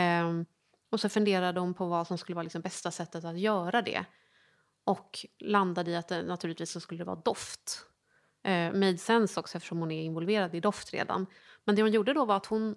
Eh, och så funderade hon på vad som skulle vara liksom bästa sättet att göra det. Och landade i att det naturligtvis så skulle det vara doft. Eh, made sense också eftersom hon är involverad i doft redan. Men det hon gjorde då var att hon